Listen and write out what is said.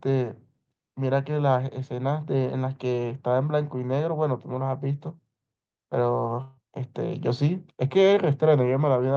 este, mira que las escenas de, en las que estaba en blanco y negro, bueno, tú no las has visto, pero este, yo sí, es que es reestreno, yo me la vi una